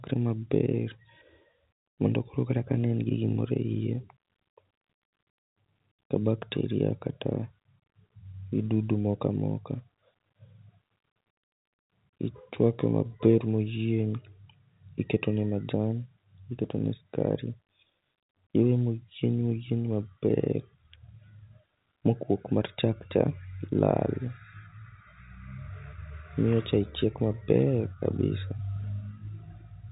maber mondo koro kata ne en gi gimoro e iye to bak teri oko to ido moko amoka, ichwake maber moyieny, iketo ne majan, iketo ne sukari, iwe mochwiny mochwiny maber ma kuok mar chak cha lal, miyo chai chiek maber kabisa.